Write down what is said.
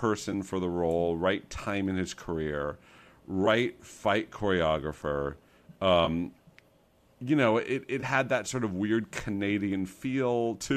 person for the role, right time in his career, right fight choreographer. Um, you know, it, it had that sort of weird Canadian feel